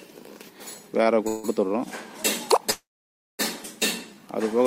வேறு கொடுத்துட்றோம் அது போக